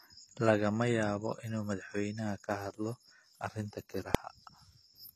lagama yaabo in madaxweynuhu ka hadlo arrinta kirada.